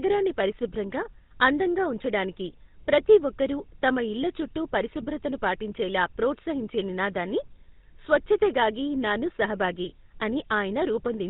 నగరాన్ని పరిశుభ్రంగా, అందంగా ఉంచడానికి ప్రతి ఒక్కరూ తమ ఇళ్ల చుట్టూ పరిశుభ్రతను పాటించేలా ప్రోత్సహించే నినాదాన్ని స్వచ్ఛతెగాగి నాను సహభాగి అని ఆయన రూపొందించారు.